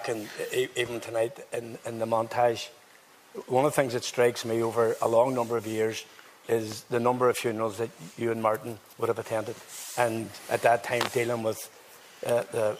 and even tonight in, in the montage, one of the things that strikes me over a long number of years is the number of funerals that you and Martin would have attended. And at that time, dealing with uh, the,